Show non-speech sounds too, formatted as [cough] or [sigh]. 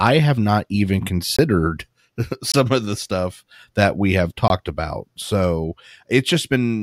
I have not even considered [laughs] some of the stuff that we have talked about. So it's just been